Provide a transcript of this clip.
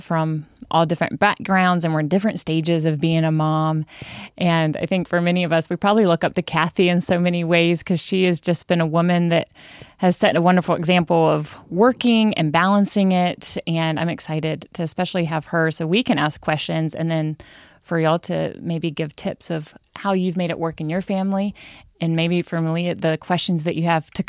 from all different backgrounds and we're in different stages of being a mom. And I think for many of us, we probably look up to Kathy in so many ways because she has just been a woman that has set a wonderful example of working and balancing it. And I'm excited to especially have her so we can ask questions and then for y'all to maybe give tips of how you've made it work in your family and maybe for Malia, the questions that you have to